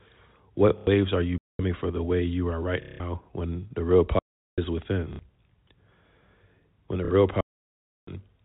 What waves are you blaming for the way you are right now when the real problems is within? When the real problems within.